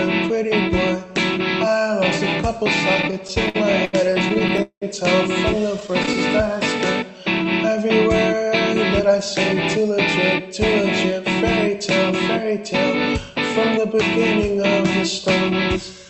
boy, pretty boy. I lost a couple sockets in my head, as we can tell from the verses that I that I say too legit, too legit, fairy tale, fairy tale, from the beginning of the stones.